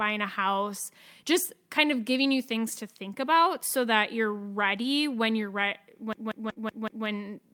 buying a house, just kind of giving you things to think about so that you're ready when you're re- when